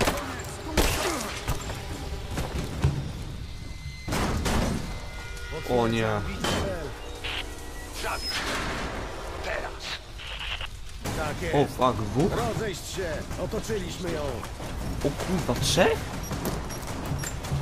O nie. Zabij. Teraz. O fuck, dwóch? Rozejść się. Otoczyliśmy ją. O kurwa, trzech?